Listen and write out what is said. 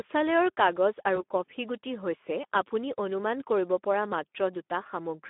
শৌচালয়ৰ কাগজ আৰু কফি গুটি হৈছে আপুনি অনুমান কৰিব পৰা মাত্ৰ দুটা সামগ্ৰী।